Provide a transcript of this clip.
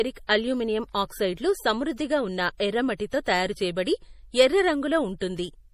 Ferric aluminium ఆక్సైడ్లు సమృద్ధిగా ఉన్న ఎర్రమట్టితో తయారు చేయబడి, ఎర్ర రంగులో ఉంటుంది.